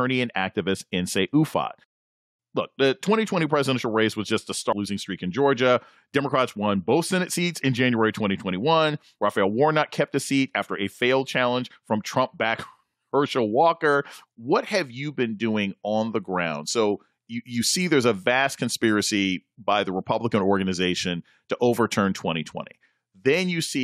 attorney and activist Nse Ufot. Look, the 2020 presidential race was just the start losing streak in Georgia. Democrats won both Senate seats in January 2021. Raphael Warnock kept a seat after a failed challenge from Trump back Herschel Walker. What have you been doing on the ground? So, you, you see there's a vast conspiracy by the Republican organization to overturn 2020. Then you